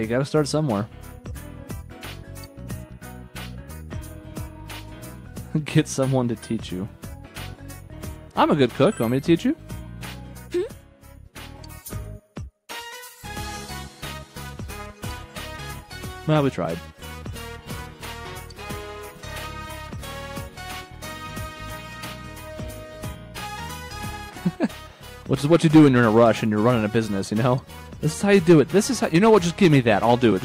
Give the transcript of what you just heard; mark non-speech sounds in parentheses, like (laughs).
you gotta start somewhere. (laughs) Get someone to teach you. I'm a good cook. Want me to teach you? Hmm? Well, we tried. (laughs) Which is what you do when you're in a rush and you're running a business, you know? This is how you do it. This is how you know what, just give me that. I'll do it.